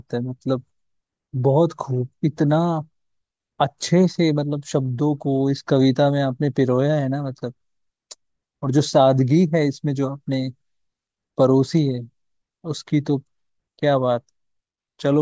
है मतलब बहुत खूब इतना अच्छे से मतलब शब्दों को इस कविता में आपने पिरोया है ना मतलब और जो सादगी है इसमें जो आपने परोसी है उसकी तो क्या बात चलो